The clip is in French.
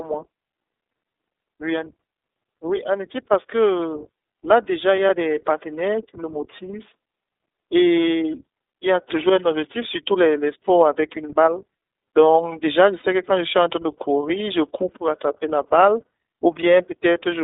moi. Oui, en, oui, en équipe, parce que là, déjà, il y a des partenaires qui me motivent. Et il y a toujours un objectif, surtout les, les sports avec une balle. Donc, déjà, je sais que quand je suis en train de courir, je cours pour attraper la balle, ou bien peut-être je